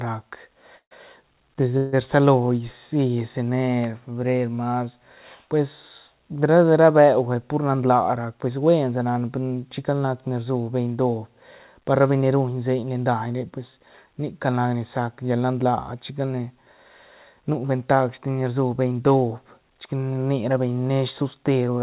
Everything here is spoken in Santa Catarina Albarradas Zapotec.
rac desde rsalo is- is ener, febrer, mars pues rde- rde bauga pur nan la rac pues buen sa nac ne per chi cal nac ni rsu beñ doob par ra beñ ni ruñ seiñ len daiñ re pues nic gal nac ni sac llal nan laa chicane nu vetag sten ni rsubeñ doob chic rni ra beñ ne nesh soste ru